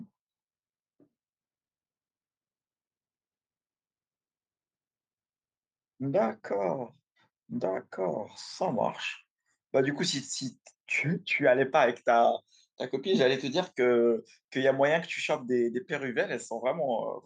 D'accord. D'accord, ça marche. Bah, du coup, si, si tu, tu allais pas avec ta, ta copine, j'allais te dire que, qu'il y a moyen que tu chopes des, des péruvelles, elles sont vraiment, euh,